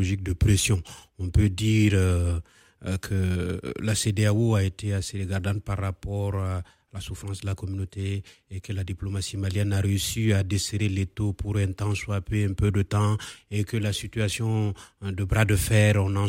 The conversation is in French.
logique de pression. On peut dire euh, euh, que la CDAO a été assez regardante par rapport à la souffrance de la communauté et que la diplomatie malienne a réussi à desserrer les taux pour un temps, soit peu, un peu de temps, et que la situation hein, de bras de fer, on en